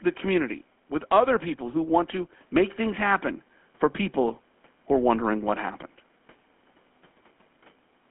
the community, with other people who want to make things happen for people who are wondering what happened.